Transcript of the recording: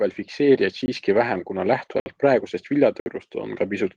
fikseerijaid siiski vähem, kuna lähtuvalt praegusest viljaturust on ka pisut